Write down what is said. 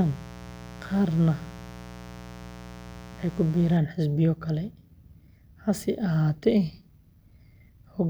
qaarna ay ku biiraan xisbiyo kale, hase ahaatee,